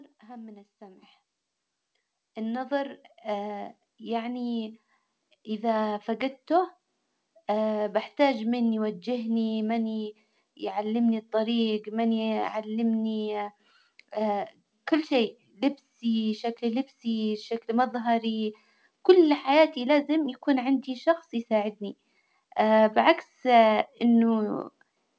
أهم من السمع، النظر يعني إذا فجدته بحتاج من يوجهني، من يعلمني الطريج، من يعلمني كل شي، لبسي، شكلي لبسي، شكلي، مظهري، كل حياتي لازم يكون عندي شخص يساعدني بعكس إنه